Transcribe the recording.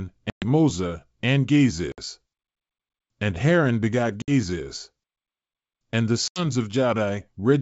Moza, and Gazez. And Haran begot Gazez. And the sons of Jahdai,